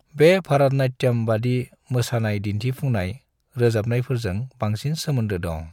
बे भारतनाट्यम बादि मोसानाय दिन्थिफुमनाय रोजाबनायफोरजों बांसिन सोमोन्दो दं।